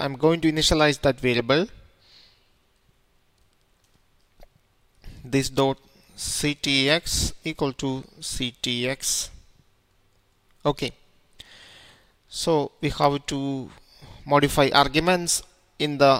I'm going to initialize that variable this dot ctx equal to ctx okay so we have to modify arguments in the